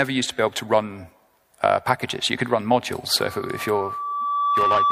never used to be able to run uh, packages. You could run modules, so if, it, if, your, your library